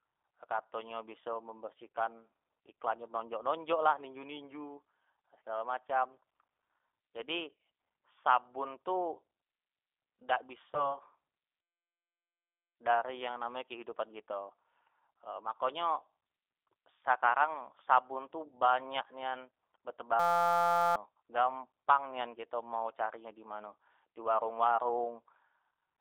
Katonyo biso membersihkan, iklan nyo nonjok-nonjok lah, ninju-ninju segalo macam, jadi sabun tu dak biso dari yang namonyo kehidupan kito, makonyo sekarang sabun tu banyak nian beternaran gampang nian mau cari nyo dimano, di warung-warung